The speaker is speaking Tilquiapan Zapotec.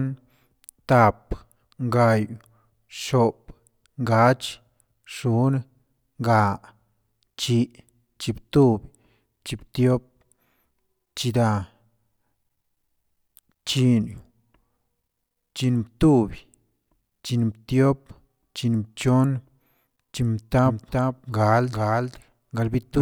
tap, gay, xop, gach, xonꞌ, gaa, chi, chibtub, chibtiop, chida chinꞌ, chinꞌbtub, chinꞌbdiop, chinꞌbchon, chinbtap, gald, galbitub,